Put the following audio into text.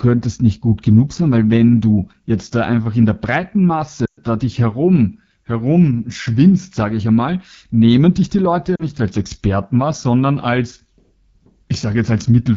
könntest nicht gut genug sein, weil wenn du jetzt da einfach in der breiten Masse da dich herum herum schwimmst, sage ich einmal, nehmen dich die Leute ja nicht als Experten wahr, sondern als, ich sage jetzt als